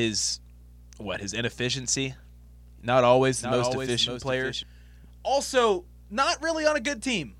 his what his inefficiency. Not always the most efficient player. Also, not really on a good team.